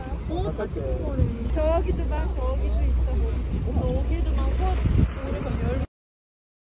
어, 저기도 막 저기도